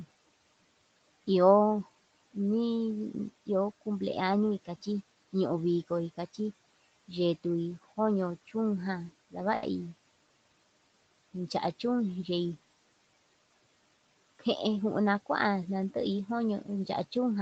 iho ñii iho cumple añoi kachi ñoo vikoi kachí yetui joño chún ján, ndavai iin chanchun yei kei njuna kuan ndakei kuñu ya'a chún